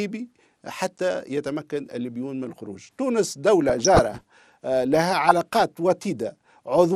الليبي حتى يتمكن الليبيون من الخروج تونس دولة جارة آه، لها علاقات وتيدة عضوية